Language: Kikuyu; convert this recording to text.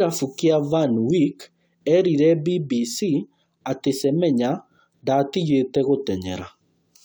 kĩrabu kĩu Van Wyk erire BBC atĩ Semenya ndatigĩte gũteng’era